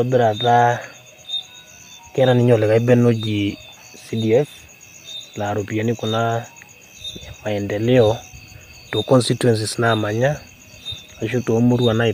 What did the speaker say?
keeta ninye olikae bene oji ole CDF laa likae bene ele lemaendeleo teconstituensis naamanya ashu toomutuan